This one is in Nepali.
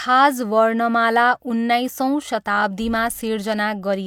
वर्णमाला उन्नाइसौँ शताब्दीमा सिर्जना